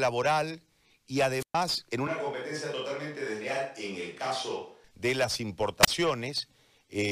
laboral y además en una competencia totalmente desleal en el caso de las importaciones,